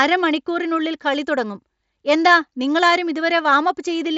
അരമണിക്കൂറിനുള്ളിൽ കളി തുടങ്ങും. എന്താ നിങ്ങളാരും ഇതുവരെ വാം അപ്പ് ചെയ്തില്ലേ